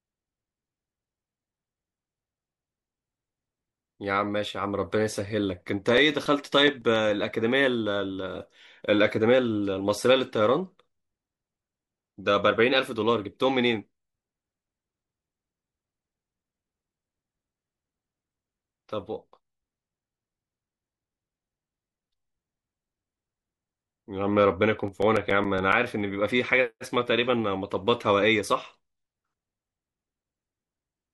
يا عم ماشي يا عم ربنا يسهل لك انت ايه دخلت طيب آه، الاكاديميه ال- ال- الاكاديميه المصريه للطيران ده ب 40000 دولار جبتهم منين طب يا عم ربنا يكون في عونك يا عم انا عارف ان بيبقى في حاجه اسمها تقريبا مطبات هوائيه صح